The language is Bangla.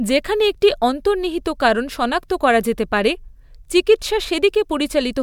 যেখানে একটি অন্তর্নিহিত কারণ শনাক্ত করা যেতে পারে, চিকিৎসা সেদিকে পরিচালিত